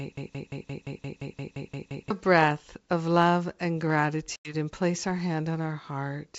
right. a breath of love and gratitude and place our hand on our heart,